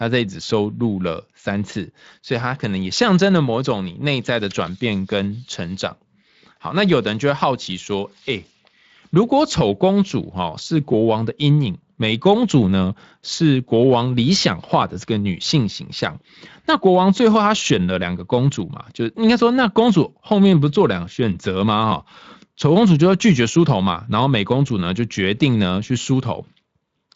它这里只收录了三次。所以它可能也象征了某种你内在的转变跟成长。好，那有的人就会好奇说：，哎，如果丑公主哈是国王的阴影？美公主呢是国王理想化的这个女性形象，那国王最后他选了两个公主嘛，就应该说那公主后面不是做两个选择吗？哈，丑公主就要拒绝梳头嘛，然后美公主呢就决定呢去梳头，